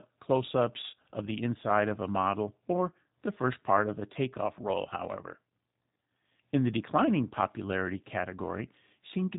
close ups of the inside of a model or the first part of a takeoff roll, however. In the declining popularity category seem to